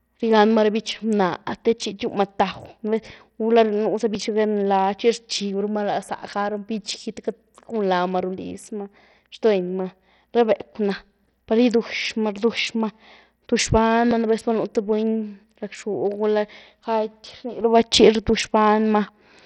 ryíeganmaa ra bích mna techi chumaa tauj nubéz, gula nuzaa bích rígun laáh chi rchiebyrumaa lá záa lagaru bích gí te queity gun laáhmaa rúlizmaa duenymaa. Ra becw ná, par iduaxmaa, rduaxmaa, rduaxbanymaa nubéz bal nú tïé buny rac'xu gula gaty rníruba chi rduaxbanymaa,